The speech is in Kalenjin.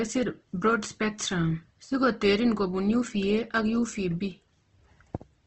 chekakisir "broad spectrum" sikoterin kobun uva ak uvb